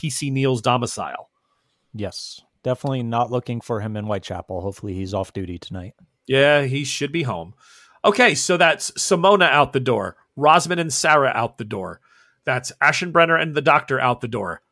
PC Neal's domicile. Yes, definitely not looking for him in Whitechapel. Hopefully, he's off duty tonight. Yeah, he should be home. Okay, so that's Simona out the door, Rosamond and Sarah out the door. That's Ashenbrenner and the doctor out the door,